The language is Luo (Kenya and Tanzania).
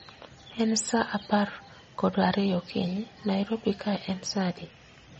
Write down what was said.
Ka en saa apr kod riyo okinyi, Nairobi kae en saa adi